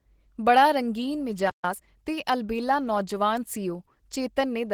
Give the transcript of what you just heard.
ਬੜਾ ਰੰਗੀਨ-ਮਿਜ਼ਾਜ ਤੇ ਅਲਬੇਲਾ ਨੌਜਵਾਨ ਸੀ ਉਹ, ਚੇਤਨ ਨੇ